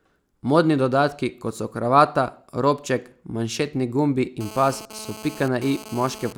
Modni dodatki, kot so kravata, robček, manšetni gumbi in pas, so pika na i moške